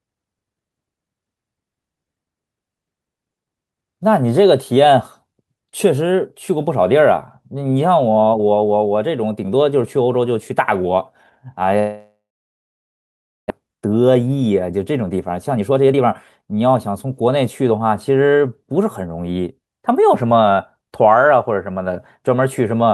那你这个体验确实去过不少地儿啊。你你像我，我我我这种顶多就是去欧洲就去大国，哎呀，德意呀、就这种地方。像你说这些地方，你要想从国内去的话，其实不是很容易。它没有什么团儿啊或者什么的，专门去什么